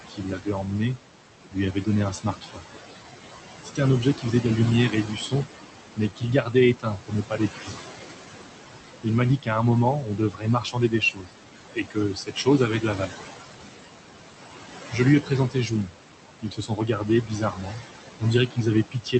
qui l'avait emmené lui avait donné un smartphone. C'était un objet qui faisait de la lumière et du son, mais qu'il gardait éteint pour ne pas l'épuiser. Il m'a dit qu'à un moment on devrait marchander des choses, et que cette chose avait de la valeur. Je lui ai présenté June. Ils se sont regardés bizarrement, on dirait qu'ils avaient pitié l'un de